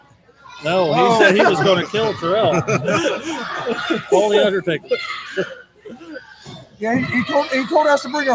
No, he oh. said he was going to kill Terrell. call the Undertaker. Yeah, he, he, told he told us to bring a